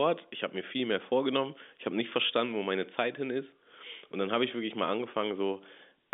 Sport, ich habe mir viel mehr vorgenommen, ich habe nicht verstanden, wo meine Zeit hin ist. Und dann habe ich wirklich mal angefangen, so